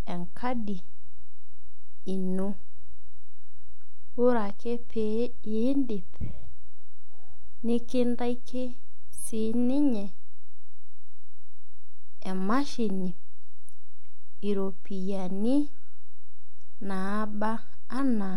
enkadi ino. Ore ake pee indip, nekintaki siininye emashini iropiani nabaa ana